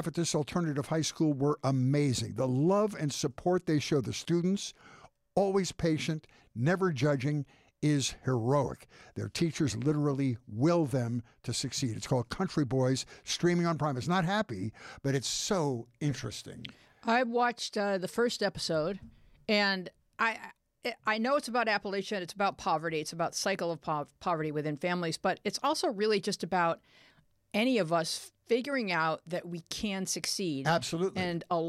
at this alternative high school were amazing. The love and support they show the students, always patient, never judging, is heroic. Their teachers literally will them to succeed. It's called Country Boys, streaming on Prime. It's not happy, but it's so interesting. I watched uh, the first episode, and I I know it's about Appalachia, it's about poverty, it's about cycle of po- poverty within families, but it's also really just about any of us figuring out that we can succeed. Absolutely. And